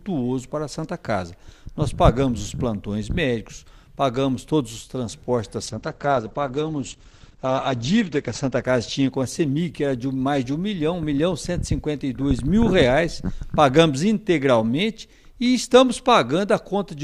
vultuoso para a Santa Casa. Nós pagamos os plantões médicos, pagamos todos os transportes da Santa Casa, pagamos a, a, dívida que a Santa Casa tinha com a CEMI, que era de mais de um milhão, um milhão cento e cinquenta e dois mil reais, pagamos integralmente e estamos pagando a conta de